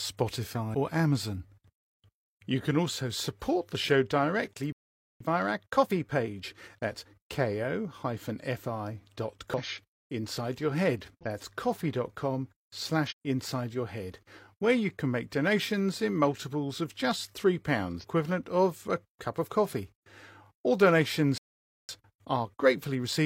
Spotify, or Amazon. You can also support the show directly via our Ko-fi page. at ko-fi.com slash inside your head, That's ko-fi.com slash inside your head, where you can make donations in multiples of just £3, equivalent of a cup of coffee. All donations are gratefully received